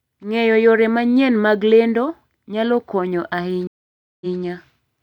Ng'eyo yore manyien mag lendo nyalo konyo ahinya.